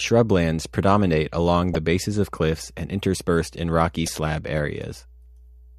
Shrublands predominate along the bases of the cliffs and interspersed in rocky slab areas.